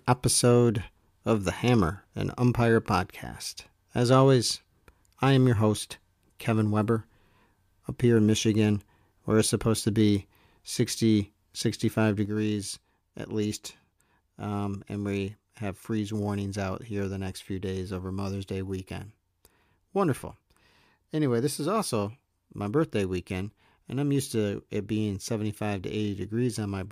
episode of The Hammer, an umpire podcast. As always, I am your host, Kevin Weber, up here in Michigan, where it's supposed to be 60, 65 degrees at least. Um, and we have freeze warnings out here the next few days over Mother's Day weekend. Wonderful. Anyway, this is also my birthday weekend and I'm used to it being 75 to 80 degrees on my